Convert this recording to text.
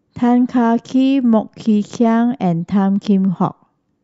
Tan Kah Kee MoK Ying Jang and Tan Kheam Hock